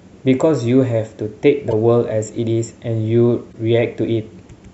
because you have to take the world as it is and you react to it